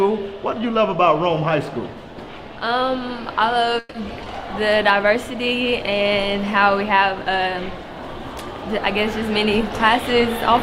What do you love about Rome High School? Um, I love the diversity and how we have, um, I guess, just many classes offered.